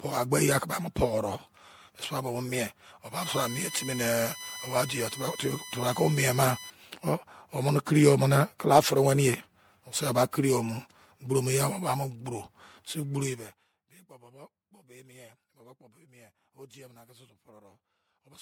po agbe iye ba mo podo mise brah ko wo mo mien wo ba mira mien timi nee o ba de tebra ke wo mo mien ma or o mene ki yo mene kala fere wene ye wo se ba kiri yo mu gboro ma iya ma ba mo gboro mese gboro iye be bobo be re ini ya o diye mo ko su su pre de